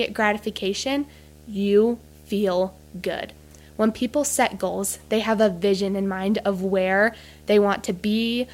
gratification, you feel good. When people set goals, they have a vision in mind of where they want to be,